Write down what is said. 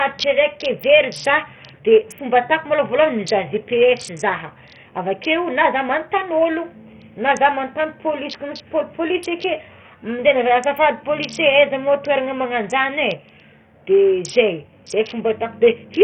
faritra iray ka very za de fomba ataoko maloha volohagny mizaha GPS za avekeo na za magnotagny ologno na za manotagny polisy na ko misy polipolisy akeo miteny za azafady polisy é aiza mo toerana mananjany é de zay de zay fomba ahitko toer de